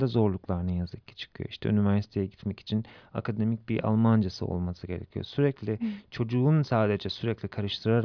zorluklar ne yazık ki çıkıyor. İşte üniversiteye gitmek için akademik bir Almancası olması gerekiyor. Sürekli çocuğun sadece sürekli karıştırarak